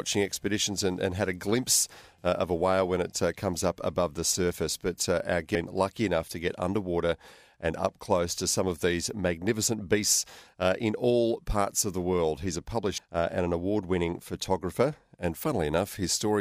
watching expeditions and, and had a glimpse uh, of a whale when it uh, comes up above the surface. But uh, our guest been lucky enough to get underwater and up close to some of these magnificent beasts uh, in all parts of the world. He's a published uh, and an award winning photographer. And funnily enough, his story